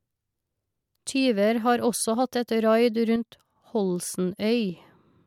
- Tyver har også hatt et raid rundt Holsenøy.